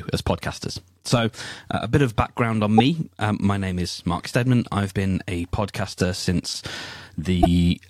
as podcasters. So, uh, a bit of background on me. Um, my name is Mark Steadman. I've been a podcaster since the